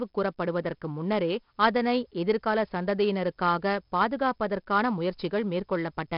நினைவுகூரப்படுவதற்கு முன்னரே, அதனை எதிர்கால சந்ததியினருக்காகப் பாதுகாப்பதற்கான முயற்சிகள் மேற்கொள்ளப்பட்டன.